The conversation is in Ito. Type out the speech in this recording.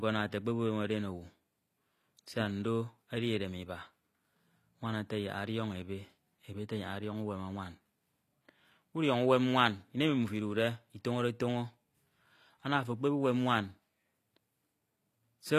nko ana ekpep uwen den owu siak ndo edi edem iba. Nwan ete yak ọdiọñọ ebe, ebe ete yak ọdiọñọ uwem anwan. Udiọñọ uwem nwan, ini emi mmfuo idude itoñodetoño, ana ofo ekpep uwem nwan,